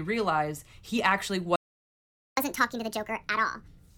realize he actually wasn't talking to the Joker at all.